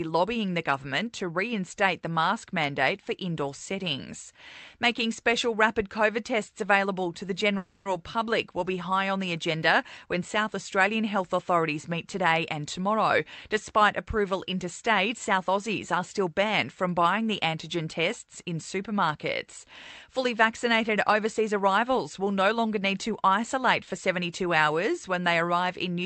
lobbying the government to reinstate the mask mandate for indoor settings. Making special rapid COVID tests available to the general public will be high on the agenda when South Australian health authorities meet today and tomorrow. Despite approval interstate, South Aussies are still banned from buying the antigen tests in supermarkets. Fully vaccinated Vaccinated overseas arrivals will no longer need to isolate for 72 hours when they arrive in New